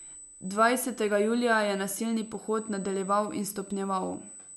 Dvajsetega julija je nasilni pohod nadaljeval in stopnjeval.